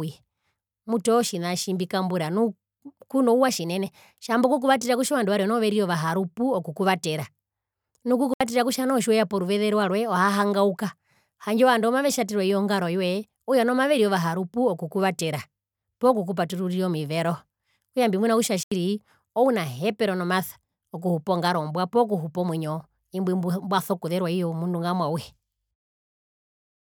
mutu ootjina tjimbikambura nu kunouwa tjinene tjambo kukuvatera kutja ovandu varwe noho verire ovaharupu okukuvatera nu kukuvatera kutja tjiweya poruveze rwarwe ohahangauka handje ovandu owo mavetjaterwa iyo ngaro yoye okutja noho maverire ovaharupu okukuvatera poo kukupatururira omivero okkutja mbimuna kutja tjiri ounahepero nomasa okuhupa ongaro mbwa poo mwinyo mbwaso kuzerwa iyo mundu ngamwa auhe.